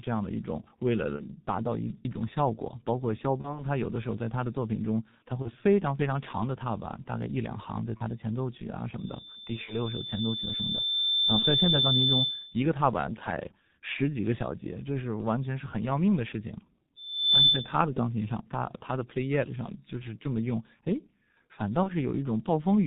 这样的一种，为了达到一一种效果，包括肖他有的时候在他的作品中，他会非常非常长的踏板，大概一两行，在他的前奏曲啊什么的，第十六首前奏曲啊什么的，啊，在现代钢琴中，一个踏板踩十几个小节，这是完全是很要命的事情，但是在他的钢琴上，他他的 playet 上就是这么用，哎，反倒是有一种暴风雨